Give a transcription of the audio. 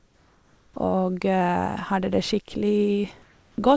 Og hadde det skikkelig godt.